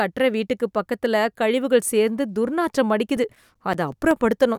கட்டற வீட்டுக்கு பக்கத்துல கழிவுகள் சேர்ந்து துர்நாற்றம் அடிக்குது, அத அப்புறப்படுத்தனும்.